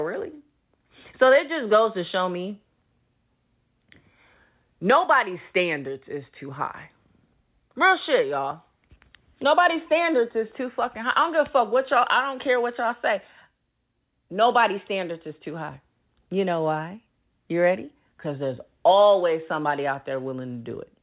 really?" So it just goes to show me Nobody's standards is too high. Real shit, y'all. Nobody's standards is too fucking high. I don't give a fuck what y'all, I don't care what y'all say. Nobody's standards is too high. You know why? You ready? Because there's always somebody out there willing to do it.